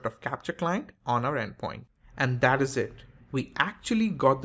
of Capture Client on our endpoint. And that is it. We actually got